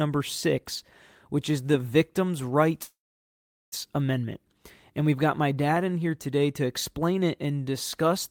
number six, which is the Victims' Rights Amendment and we've got my dad in here today to explain it and discuss